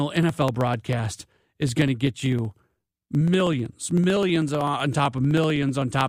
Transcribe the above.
NFL broadcast is going to get you millions, millions on top of millions on top